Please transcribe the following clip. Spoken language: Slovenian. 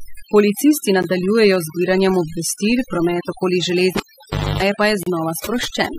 Policisti nadaljujejo z zbiranjem obvestil, promet okoli železniške postaje pa je znova sproščen.